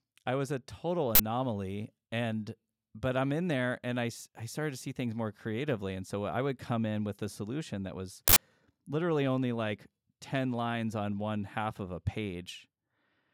I was a total anomaly and but I'm in there and I I started to see things more creatively and so I would come in with a solution that was literally only like 10 lines on one half of a page